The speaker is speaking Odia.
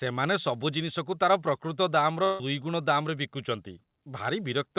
ସେମାନେ ସବୁ ଜିନିଷକୁ ତା'ର ପ୍ରକୃତ ଦାମ୍‌ରଦୁଇଗୁଣ ଦାମ୍‌ରେ ବିକୁଚନ୍ତି । ଭାରି ବିରକ୍ତ